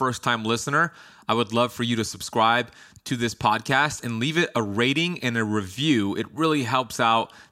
first time listener, I would love for you to subscribe to this podcast and leave it a rating and a review. It really helps out